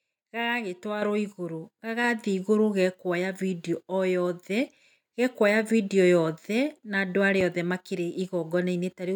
Gagagĩtwaro igũrũ, gathiĩ igũrũ gekuoya bindio o yothe , gekuoya bindio yothe na andũ arĩa makĩrĩ igonga inĩ tarĩu